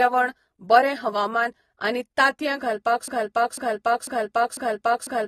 जेवण, बरें हवामान, आनी तांतयां घालपाक